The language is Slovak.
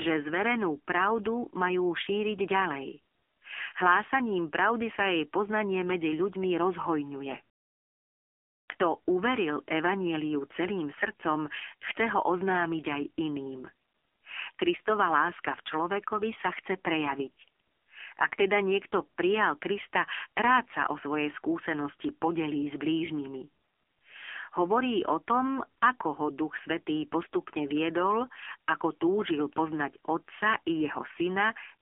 že zverenú pravdu majú šíriť ďalej. Hlásaním pravdy sa jej poznanie medzi ľuďmi rozhojňuje. Kto uveril evanieliu celým srdcom, chce ho oznámiť aj iným. Kristova láska v človekovi sa chce prejaviť. Ak teda niekto prijal Krista, rád sa o svoje skúsenosti podelí s blížnymi. Hovorí o tom, ako ho Duch Svetý postupne viedol, ako túžil poznať Otca i jeho syna